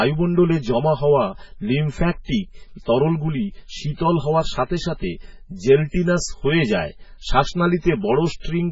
বায়ুমণ্ডলে জমা হওয়া লিম্ফ্যাটিক তরলগুলি, শীতল হওয়ার সাথে সাথে জেলটিনাস হয়ে যায়। শ্বাসনালীতে বড় স্ট্রিং